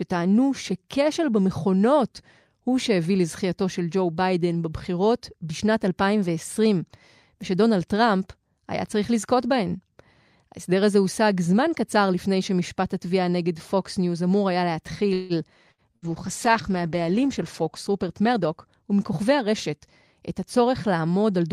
שטענו שכשל במכונות הוא שהביא לזכייתו של ג'ו ביידן בבחירות בשנת 2020, ושדונלד טראמפ היה צריך לזכות בהן. ההסדר הזה הושג זמן קצר לפני שמשפט התביעה נגד פוקס ניוז אמור היה להתחיל, והוא חסך מהבעלים של פוקס, רופרט מרדוק, ומכוכבי הרשת, את הצורך לעמוד על